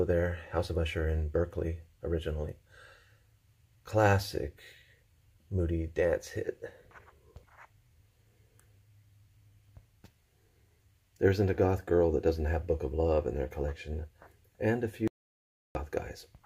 there, House of Usher in Berkeley originally. Classic moody dance hit. There isn't a goth girl that doesn't have Book of Love in their collection, and a few goth guys.